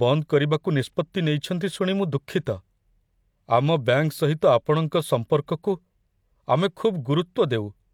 ବନ୍ଦ କରିବାକୁ ନିଷ୍ପତ୍ତି ନେଇଛନ୍ତି ଶୁଣି ମୁଁ ଦୁଃଖିତ। ଆମ ବ୍ୟାଙ୍କ ସହିତ ଆପଣଙ୍କ ସମ୍ପର୍କକୁ ଆମେ ଖୁବ୍ ଗୁରୁତ୍ୱ ଦେଉ,